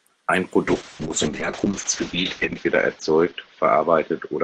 Ein Produkt muss im Herkunftsgebiet entweder erzeugt, verarbeitet oder